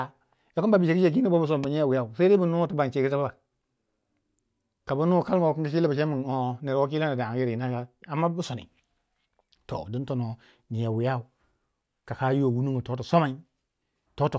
yoko mbabu bu cegu ce kino bo b sombu nyiya wiyau seko bu nuwai tibak incegu tibak, kabunu kalma dikangi bu cekin won ner wuna tina tu dagangi amma bu soni don tono nyiya wiyau kakayiwa wunongo toti somai, toti